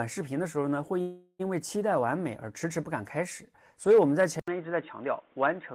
视频的时候呢，会因为期待完美而迟迟不敢开始。所以我们在前面一直在强调，完成比完美